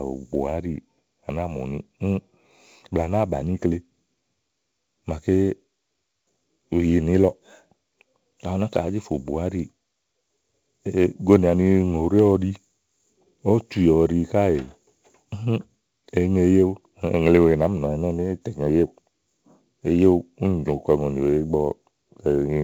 bùà áɖi à nàáa mù ni éé blɛ̀ɛ à nàáa bàni íkle màaké yìini ílɔ̀ɔ̀ ka ɔwɛ náka àá zi fò bùà áɖì gonìà ni ùŋòɖèé ɔwɔ ɖi ɔ̀tùì ɔwɔ ɖi káèè èé ŋe eyéwu. ùŋle wèe nàáá mi nɔ̀ɔ ni éè tèŋè eyéwuù. eyewu úni nyòo kɔ ùŋonì wèe ígbɔ ìnyì